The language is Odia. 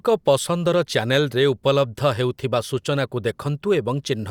ପସନ୍ଦର ଚ୍ୟାନେଲ୍‌ରେ ଉପଲବ୍ଧ ହେଉଥିବା ସୂଚନାକୁ ଦେଖନ୍ତୁ ଏବଂ